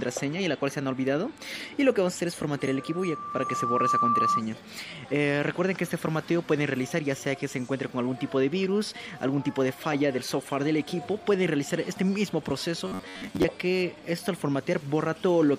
contraseña y la cual se han olvidado. Y lo que vamos a hacer es formatear el equipo para que se borre esa contraseña. Eh, recuerden que este formateo pueden realizar ya sea que se encuentre con algún tipo de virus, algún tipo de falla del software del equipo, pueden realizar este mismo proceso, ya que esto al formatear borra todo lo